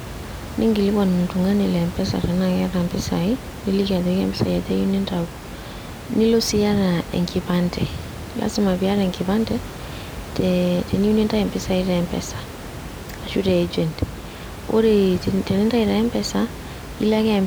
ninkilikwan oltung'ani le M-PESA tenaa keeta mpisai, niliki ajoki ka mpisai aja iyieu nintau. Nilo si iyata enkipande. Lasima piata enkipande, teniyieu nintau mpisai te M-PESA ashu te agent. Ore tenintayu te M-PESA, ilo ake